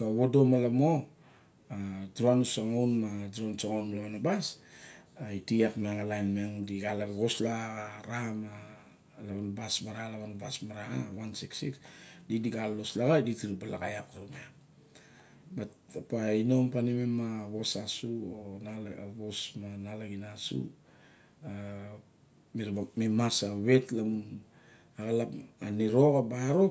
a vovodo malamo. Durana sangaun ma durana sangaun ma lawana bas a idi iak miang a lain miang di xa la xos laga xa ra ma lawara bas ma ra, lawandabas ma ra wan hanret en siksti siks, idi di xa los laga idi di ra ba laga kurumiang. Opiang a mon pani me avos asu mi mas a wet lamun axalap a niro xa barok.